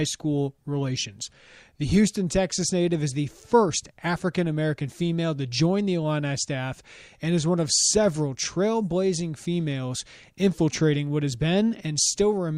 School Relations. The Houston, Texas native is the first African American female to join the Illini staff and is one of several trailblazing females infiltrating what has been and still